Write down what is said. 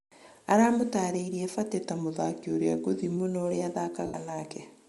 Aramũtarĩirie Batĩ ta mũthaki ũrĩa ngũthi mũno ũrĩa anathaka nake.